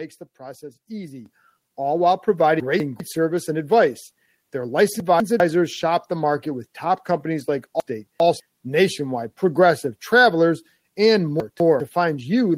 makes the process easy, all while providing great service and advice. Their licensed advisors shop the market with top companies like Allstate, Nationwide, Progressive, Travelers, and more to find you